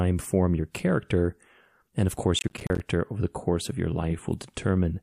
time form your character. And of course, your character over the course of your life will determine